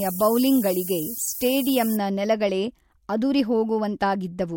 Bowling ಗಳಿಗೆ ಸ್ಟೇಡಿಯಂನ ನೆಲಗಳೇ ಅದುರಿಹೋಗುವಂತಾಗಿದ್ದವು.